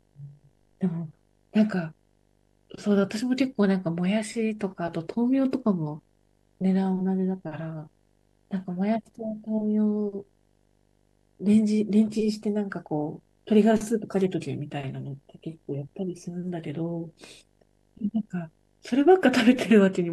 でも、なんか、そうだ、私も結構なんかもやしとか、あと豆苗とかも値段同じだから、なんか、もやしと豆苗をレンジ、レンチンして、なんかこう、鶏ガラスープかけとけみたいなのって結構やったりするんだけど、なんか、そればっか食べてるわけに